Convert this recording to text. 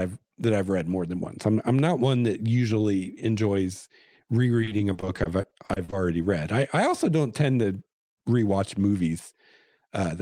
I've that I've read more than once. I'm I'm not one that usually enjoys rereading a book I've I've already read. I, I also don't tend to rewatch movies uh,